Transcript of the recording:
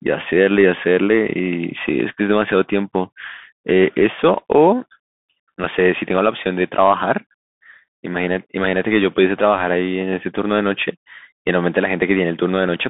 y hacerle y hacerle. Y sí, es que es demasiado tiempo. Eh, eso, o no sé, si tengo la opción de trabajar, imagínate, imagínate que yo pudiese trabajar ahí en ese turno de noche, y normalmente la gente que tiene el turno de noche,